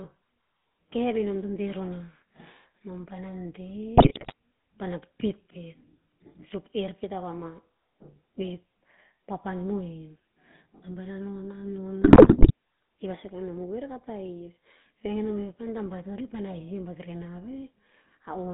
keh veh nom to deh ronah. Nom paena pipit peht suk, er pet a vah mah meh papan mohin. Nom paena no nah- no nah. Ii pah sue kanom, goe rakah ta hiv. Vegen o meoh papan to hiktah baiton o'rer, paena hiv bat rer na veh, a uhoun